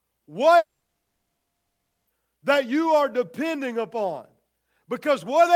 what that you are depending upon? Because whatever